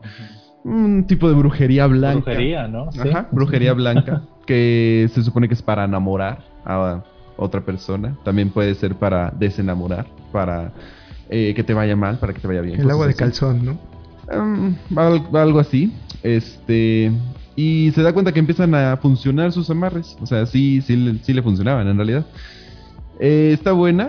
tipo de brujería blanca. Brujería, ¿no? Ajá, brujería blanca, que se supone que es para enamorar a otra persona. También puede ser para desenamorar, para eh, que te vaya mal, para que te vaya bien. El agua de calzón, ¿no? Va algo así. Este. Y se da cuenta que empiezan a funcionar sus amarres. O sea, sí, sí, le funcionaban en realidad. Eh, está buena.